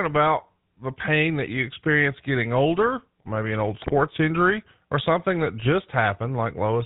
about the pain that you experience getting older, maybe an old sports injury or something that just happened, like Lois's